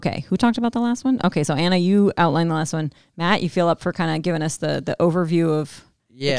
okay, who talked about the last one? Okay, so Anna, you outlined the last one. Matt, you feel up for kind of giving us the the overview of yeah, the